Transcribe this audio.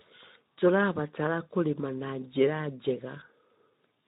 Tũrabatara kũrĩma na njĩra njega.